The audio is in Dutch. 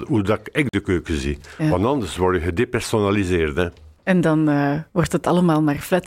hoe dat ik de keuken zie. Want anders word je gedepersonaliseerd. Hè. En dan eh, wordt het allemaal maar flat.